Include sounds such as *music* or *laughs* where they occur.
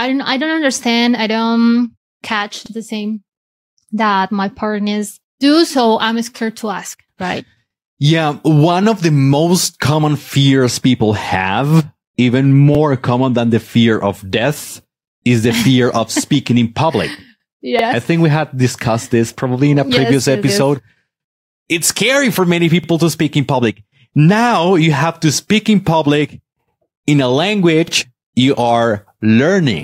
I don't I don't understand. I don't catch the same that my partners do. So I'm scared to ask, right? Yeah, one of the most common fears people have, even more common than the fear of death, is the fear of *laughs* speaking in public. Yeah, I think we had discussed this probably in a previous yes, episode. It's scary for many people to speak in public. Now you have to speak in public in a language you are learning.